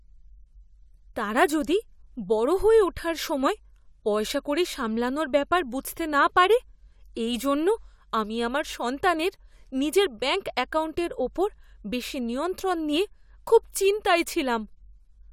তারা যদি বড় হয়ে ওঠার সময় পয়সাকড়ি সামলানোর ব্যাপার বুঝতে না পারে, এই জন্য আমি আমার সন্তানের নিজের ব্যাঙ্ক অ্যাকাউন্টের উপর বেশী নিয়ন্ত্রণ নিয়ে খুব চিন্তায় ছিলাম।